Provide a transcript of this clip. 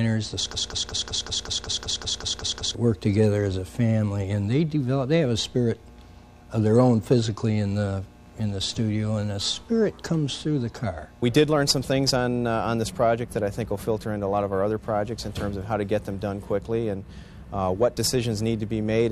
the sculptors, work together as a family, and they develop, they have a spirit of their own physically in the in the studio, and the spirit comes through the car. We did learn some things on, uh, on this project that I think will filter into a lot of our other projects in terms of how to get them done quickly and uh, what decisions need to be made